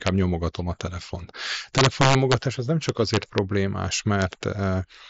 inkább nyomogatom a telefont. Telefonnyomogatás az nem csak azért problémás, mert, eh,